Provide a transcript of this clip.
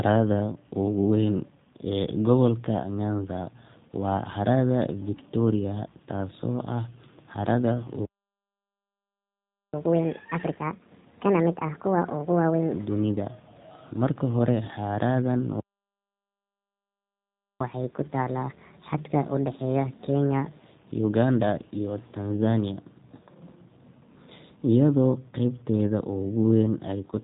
Harada ugu weyn ee gobolka Nyanza waa harada Victoria taaso ah harada ugu weyn Africa kaana mid ah kuwa ugu waweyn dunida hada kahore haradan waxe kutala haadka udaaheyo Kenya Ugand iyo Tanzania iyadho qebteeda ugu weyn ku